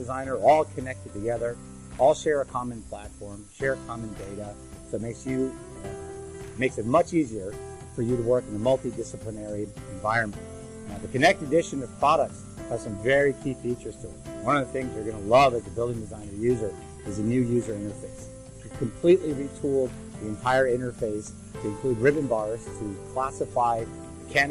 designer, all connected together, all share a common platform, share common data. So it makes you uh, makes it much easier for you to work in a multidisciplinary environment. Now, the Connect edition of products has some very key features to it. One of the things you're going to love as a building designer user is the new user interface. We completely retooled the entire interface to include ribbon bars to classify mechanical